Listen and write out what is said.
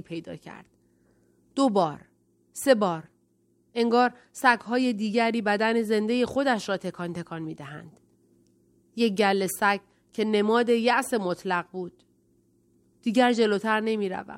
پیدا کرد. دو بار، سه بار، انگار سگهای دیگری بدن زنده خودش را تکان تکان می دهند. یک گل سگ که نماد یأس مطلق بود. دیگر جلوتر نمی روم.